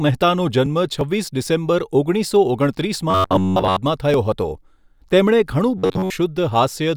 મહેતાનો જન્મ છવ્વીસ ડીસૅમ્બર ઓગણીસો ઓગણત્રીસમાં અમદાવાદમાં થયો હતો તેમણે ઘણું બધું શુદ્ધ હાસ્ય